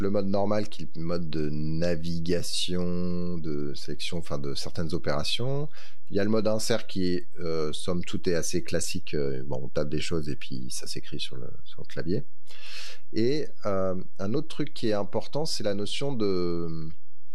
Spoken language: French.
le mode normal qui est le mode de navigation, de sélection, enfin de certaines opérations. Il y a le mode insert qui euh, somme toute, est assez classique. Euh, bon, on tape des choses et puis ça s'écrit sur le, clavier. Et euh, un autre truc qui est important, c'est la notion de